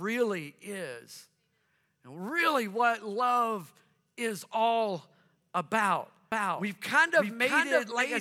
really is and really what love is all about. We've kind of made it, like I